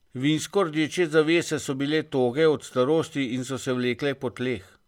Vinsko rdeče zavese so bile toge od starosti in so se vlekle po tleh.